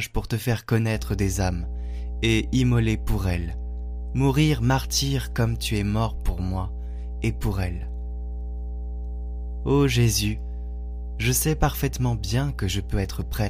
pour te faire connaître des âmes et immolé pour elle, mourir martyr comme tu es mort pour moi et pour elle. Ô Jésus, je sais parfaitement bien que je peux être prêtre,